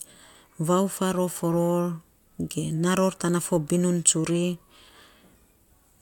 vau faarof ror ge naa rou tana fo binun tsuri.